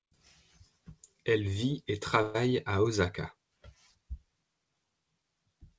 Elle vit et travaille à Osaka.